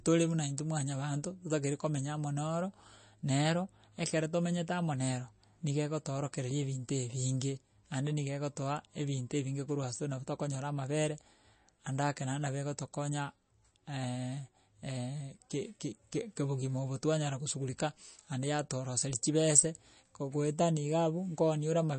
tore buna ntwe mwanyabanto totakeire komenya amo noro na ero, ekero tomenye amo na ero, niga egotorokereri ebinto ebinge, naende niga egotoa ebinto ebinge korwa ase nabo tokonyora amabere naende ake nabo egotokonya ke ke kebogima obo twanyara kosugurika, naende yatoroseri chibese, kogoetani iga abwo nkooni ore amabere